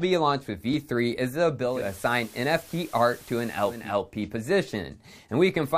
be launched with V3 is the ability to assign NFT art to an LP position. And we can